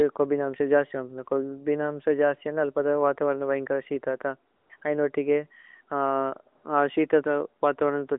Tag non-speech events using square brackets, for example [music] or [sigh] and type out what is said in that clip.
കോബിനമ്സോ। ജസ്തി പന്ദുന്ദ। കോബിനമ്സോ। [hesitation] ജസ്തി പന്ദുന്ദ അല്പദ വതവരന ബൈന്ഗല। ശീതത ഐനോ തികേ, അ ശീതത വതവരന।